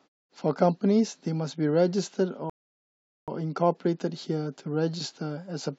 for companies they must be registered or incorporated here to register as a